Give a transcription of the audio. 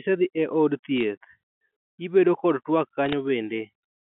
isedhi e od thieth, ibedo kod twak kanyo bende.